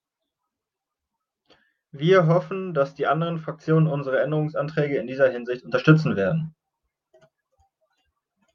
Wir hoffen, dass die anderen Fraktionen unsere Änderungsanträge in dieser Hinsicht unterstützen werden.